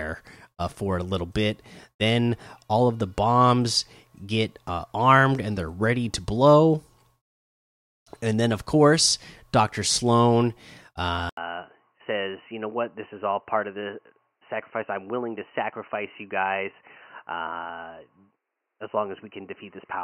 there uh, for a little bit. Then all of the bombs get uh, armed and they're ready to blow. And then, of course, Dr. Sloan uh, says, you know what? This is all part of the sacrifice. I'm willing to sacrifice you guys uh, as long as we can defeat this power.